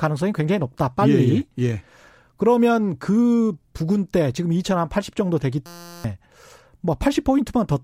가능성이 굉장히 높다. 빨리. 예, 예, 예. 그러면 그 부근 때 지금 2,080 정도 되기 때문에 뭐 80포인트만 더